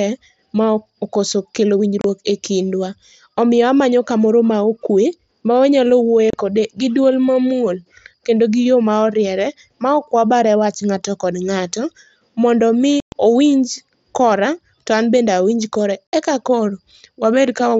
ma okoso kelo winjruok e kindwa. Omiyo amanyo kamoro ma okwe, mawanyalo wuoye kode gi duol ma muol kendo gi yo ma oriere. Ma ok wabare wach ng'ato kod ng'ato, mondo mi owinj kora to an bende owinj kore. Eka koro, wabed ka